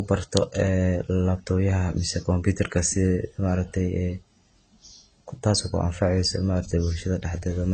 lugubarto labtobyaha mise comubtarka sida taso kuanfaceyso bulshada dhexdoda